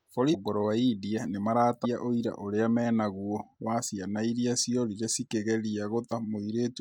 Borithi rũgongo rwa India nĩmaratarĩria ũira ũria menaguo wa ciana irĩa ciorire cikĩgeria mũirĩtu